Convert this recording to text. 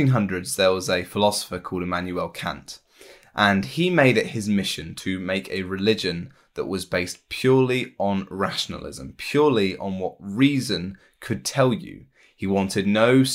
1700s, there was a philosopher called Immanuel Kant, and he made it his mission to make a religion that was based purely on rationalism, purely on what reason could tell you. He wanted no